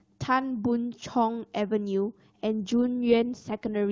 Tan Boon Chong Avenue and Junyuan Secondary